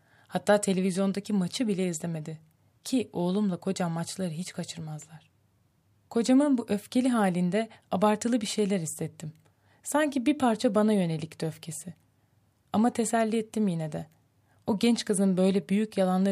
Hatta televizyondaki maçı bile izlemedi.'' Ki oğlumla kocam maçları hiç kaçırmazlar. Kocamın bu öfkeli halinde abartılı bir şeyler hissettim. Sanki bir parça bana yönelikti öfkesi. Ama teselli ettim yine de. O genç kızın böyle büyük yalanlar